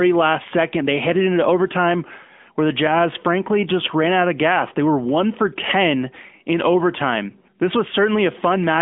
last second. They headed into overtime where the Jazz, frankly, just ran out of gas. They were one for 10 in overtime. This was certainly a fun